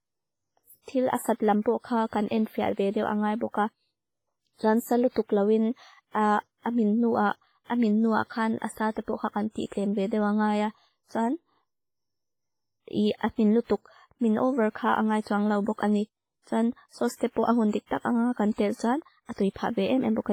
til asad lambo kha kan enfia vedew ang aya boka. Tuan sa lutuk lawin a minua, a minua kan asad tepo kha kan tiklem vedew ang aya. Tuan i at min lutuk, min over kha ang aya jwang law boka ni. Tuan soth tepo ahun tik tak ang a gantel tuan a tuipa vedew emo boka